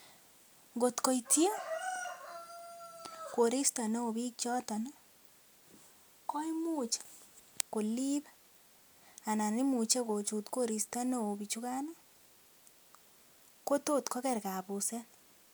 Ngotko ityi koristo neo biik choto ko imuch kolib anan imuche kochut koristo neo bichukan kotot koger kabuset